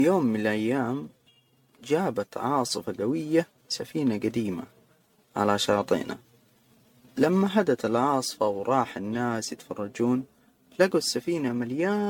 في يوم من الأيام، جابت عاصفة جوية سفينة جديمة على شواطئنا. لما هدت العاصفة، وراح الناس يتفرجون، لجوا السفينة مليانة